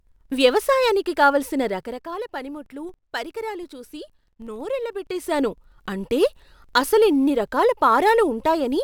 వ్యవసాయానికి కావలసిన రకరకాల పనిముట్లు, పరికరాలు చూసి నోరెళ్ళబెట్టేసాను. అంటే, అసలిన్ని రకాల పారలు ఉంటాయని